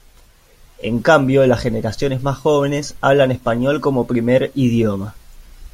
En cambio, las generaciones más jóvenes, hablan español como primer idioma.